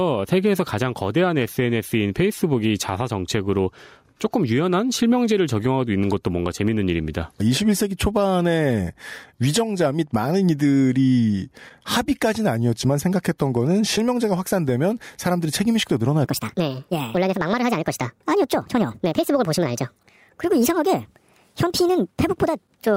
세계에서 가장 거대한 SNS인 페이스북이 자사 정책으로 조금 유연한 실명제를 적용하고 있는 것도 뭔가 재밌는 일입니다. 21세기 초반에 위정자 및 많은 이들이 합의까지는 아니었지만 생각했던 거는 실명제가 확산되면 사람들이 책임의식도 늘어날 것이다. 네. 예. 온라인에서 막말을 하지 않을 것이다. 아니었죠. 전혀. 네. 페이스북을 보시면 알죠. 그리고 이상하게 현피는 페북보다 저